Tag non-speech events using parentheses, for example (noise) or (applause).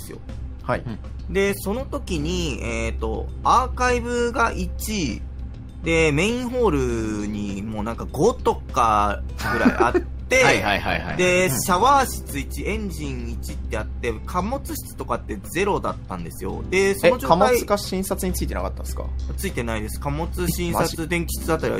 すよ。はい、でその時に、えーと、アーカイブが1位でメインホールにもうなんか5とかぐらいあって (laughs) はいはいはい、はい、で、シャワー室1エンジン1ってあって貨物室とかって0だったんですよでその状態貨物か診察についてなかったですかついてないです貨物診察電気室あたりは